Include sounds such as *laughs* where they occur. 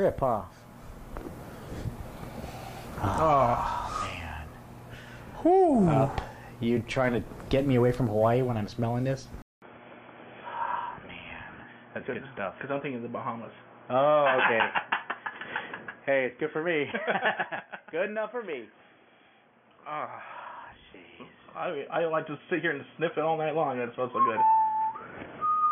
trip, huh? Oh, man. Whew. Uh, you trying to get me away from Hawaii when I'm smelling this? Oh, man. That's good stuff. Because I'm thinking of the Bahamas. Oh, *laughs* okay. hey, it's good for me. *laughs* good enough for me. Ah, oh, jeez. I, I like to sit here and sniff it all night long. It smells so good.